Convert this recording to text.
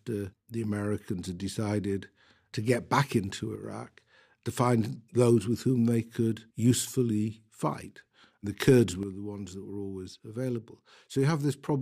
after the Americans had decided to get back into Iraq to find those with whom they could usefully fight. The Kurds were the ones that were always available. So you have this problem